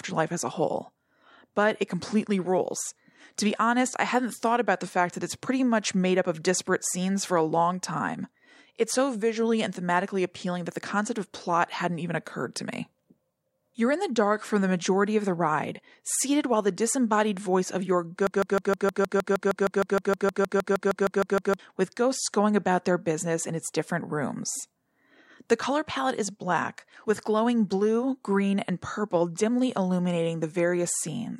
afterlife as a whole. But it completely rules. To be honest, I hadn't thought about the fact that it's pretty much made up of disparate scenes for a long time. It's so visually and thematically appealing that the concept of plot hadn't even occurred to me. You're in the dark for the majority of the ride, seated while the disembodied voice of your ghost with ghosts going about their business in its different rooms. The color palette is black, with glowing blue, green, and purple dimly illuminating the various scenes,